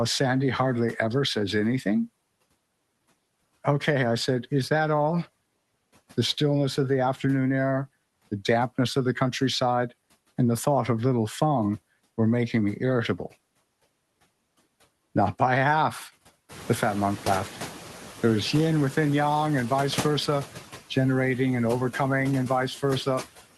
Sandy hardly ever says anything? Okay, I said, is that all? The stillness of the afternoon air, the dampness of the countryside, and the thought of little Fong were making me irritable. Not by half, the fat monk laughed. There is yin within yang and vice versa, generating and overcoming and vice versa.